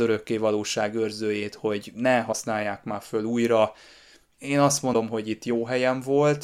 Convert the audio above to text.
örökké valóság őrzőjét, hogy ne használják már föl újra. Én azt mondom, hogy itt jó helyen volt,